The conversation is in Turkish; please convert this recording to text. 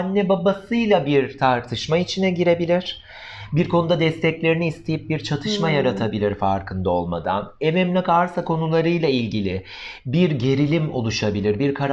Anne babasıyla bir tartışma içine girebilir. Bir konuda desteklerini isteyip bir çatışma hmm. yaratabilir farkında olmadan. Ev emlak arsa konularıyla ilgili bir gerilim oluşabilir, bir